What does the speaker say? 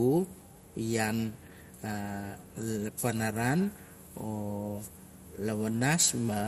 ga yaan. Panaran. Lawaanaas. ma